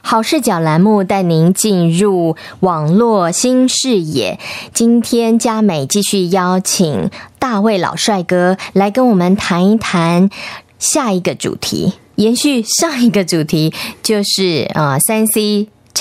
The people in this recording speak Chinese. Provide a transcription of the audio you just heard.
好视角栏目带您进入网络新视野。今天佳美继续邀请大卫老帅哥来跟我们谈一谈下一个主题，延续上一个主题就是啊三 C